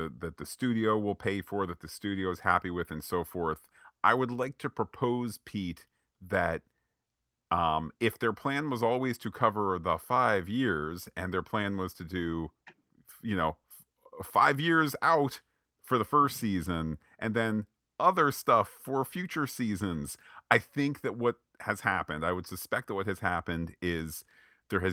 that the studio will pay for that the studio is happy with and so forth i would like to propose pete that um, if their plan was always to cover the five years and their plan was to do you know f- five years out for the first season and then other stuff for future seasons i think that what has happened i would suspect that what has happened is there has